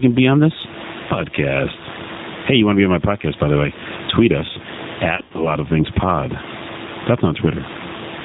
can be on this podcast. Hey, you want to be on my podcast, by the way? Tweet us at a lot of things pod. That's on Twitter.